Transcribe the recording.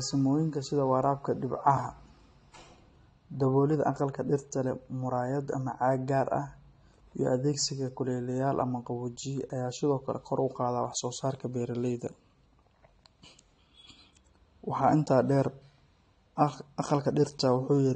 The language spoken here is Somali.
Farsamooyinka sida waraabka dhibcaha, daboolida aqalka dirta leh muraayad ama caag gaar ah, iyo adeegsiga kuleeliyayaal ama qaboojiye ayaa sidoo kale kor u qaada wax-soo-saarka beeraleyda. Waxaa intaa dheer, aqalka dirta wuxuu